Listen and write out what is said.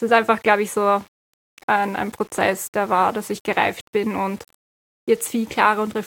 ist einfach, glaube ich, so ein, ein Prozess, der war, dass ich gereift bin und jetzt viel klarer und